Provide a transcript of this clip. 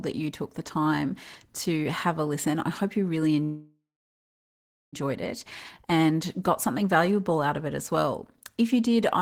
that you took the time to have a listen. I hope you really enjoyed it and got something valuable out of it as well. If you did, I